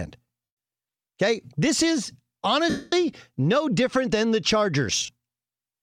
Okay? This is honestly no different than the Chargers.